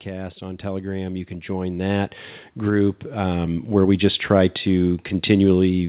podcast on Telegram, you can join that group um, where we just try to continually